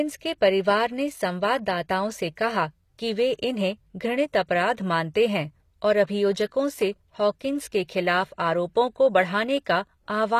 के परिवार ने संवाददाताओं से कहा कि वे इन्हें घृणित अपराध मानते हैं और अभियोजकों से हॉकिन्स के खिलाफ आरोपों को बढ़ाने का आह्वान